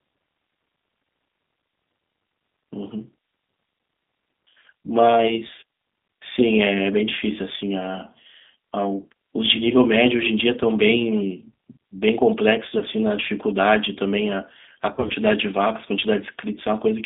Uhum. Mas, sim, é bem difícil, assim, a ao- os de nível médio hoje em dia estão bem, bem complexos assim na dificuldade, também a, a quantidade de vagas, quantidade de inscritos é uma coisa